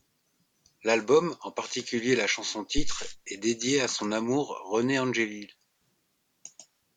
L'album, en particulier la chanson-titre, est dédié à son amour René Angélil.